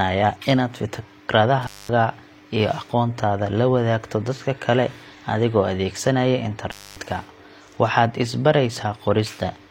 inaad fikradahaaga iyo aqoontaada la wadaagto dadka kale adigoo adeegsanaya internetka. Waxaad is baraysaa qorista,